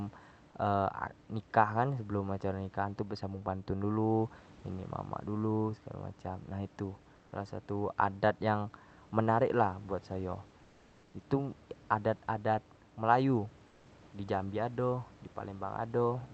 nikah kan sebelum acara nikahan tu besambung pantun dulu ninik mamak dulu segalo macam nah itu salah satu adat yang menarik lah buat sayo itu adat-adat melayu di jambi ado, di palembang ado,